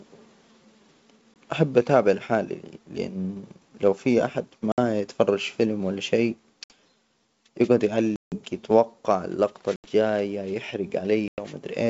أحب أتابع لحالي، لأن لو في أحد ما يتفرج فيلم ولا شي، يجعد يعلق، يتوقع اللجطة الجاية، يحرج عليا ومدري